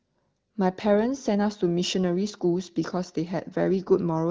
my parents sent us to missionary schools because they had very good moral